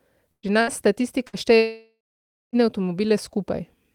Pri nas statistika šteje hibridne avtomobile skupaj.